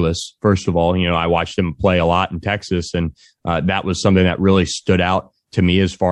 fearless. First of all, you know I watched him play a lot in Texas, and uh, that was something that really stood out to me as far